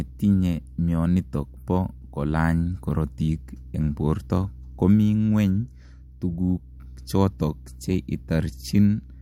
netinyee mionitok poo kolany korotik eng portoo komii ngweeny tuguk chotok che itarchiin